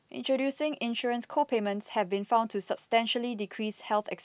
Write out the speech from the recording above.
introducing insurance co payments have been found to substantially decrease health